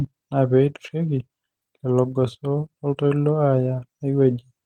naa pee eidurieki lelo goso loltoilo aya aiwueji.